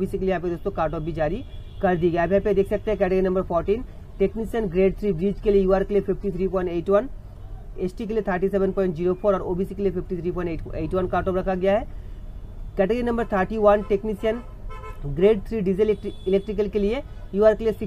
B C के लिए यहाँ पे दोस्तों काट ऑफ भी जारी कर दी गई आप यहाँ पे देख सकते हैं category number fourteen technician grade three bridge के लिए यू आर के लिए fifty three point eight one S T के लिए thirty seven point zero four और ओ बी सी के लिए fifty three point eight one cut off रखा गया है category number thirty one technician grade three diesel electrical के लिए यू आर के लिए सिक्सटी